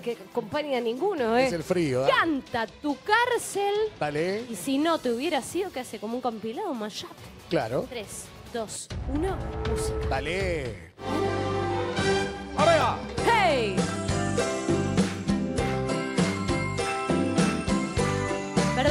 que acompañe a ninguno, ¿eh? Es el frío, ¿eh? Canta tu cárcel. Vale. Y si no te hubiera sido, que hace como un compilado, un claro. Tres, dos, uno, música.